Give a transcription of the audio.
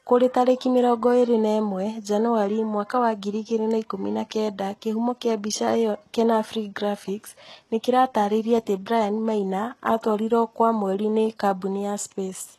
kũrĩ tarĩki 21 Janũarĩ 2019, kĩhumo kĩa mbica ĩyo Kenafri Graphics nĩ kĩratarĩria atĩ Brian Maina atwarirũo kwa Mwerĩ ni kambuni ya Space